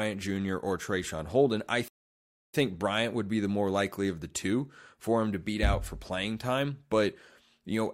Bryant Jr. or Traeshon Holden. I think Bryant would be the more likely of the two for him to beat out for playing time. But, you know,